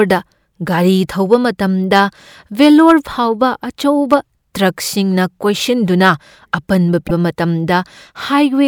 ꯒꯥꯔꯤ ꯊꯧꯕ ꯃꯇꯝꯗ ꯚꯦꯜꯂꯣꯔ ꯐꯥꯎꯕ ꯑꯆꯧꯕ ꯇ꯭ꯔꯛꯁꯤꯡꯅ ꯀꯣꯏꯁꯤꯟꯗꯨꯅ ꯑꯄꯟꯕ ꯄꯤꯕ ꯃꯇꯝꯗ ꯍꯥꯏꯋꯦ